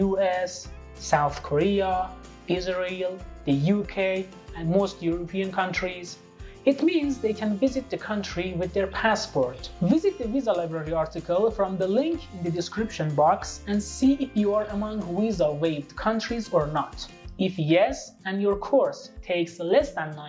US, South Korea, Israel, the UK, and most European countries. It means they can visit the country with their passport. Visit the Visa Library article from the link in the description box and see if you are among visa waived countries or not. If yes, and your course takes less than